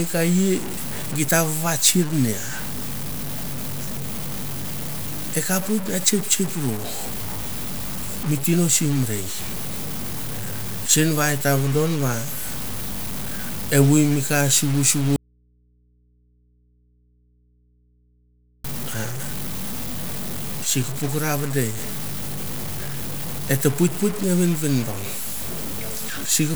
ka i gi ta vavatsir na. E kap oit na tsep tsep ru mi tine sim rei sen va et ta vodon va et ta vodon va evoi mi ka suvu suvu ah sik ka puk ra vende e ta poitpoit nge venvendon, sik ka